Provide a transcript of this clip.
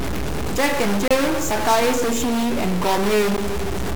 Jack N Jill Sakae Sushi and Gourmet